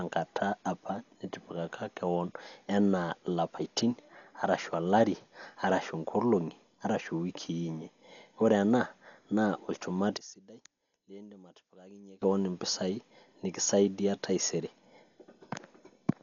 enkata apa nitipikaka kewon anaa ilapaitin arashu olari arashu inkolong 'arashu iwikii inye ore ena naa olchumati sidai lindim atipikakinyie kewon impisaoi niki saidia taisere.